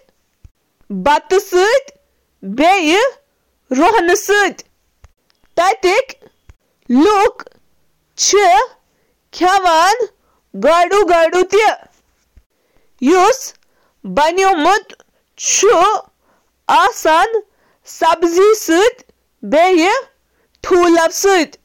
بیان کرنہٕ یوان۔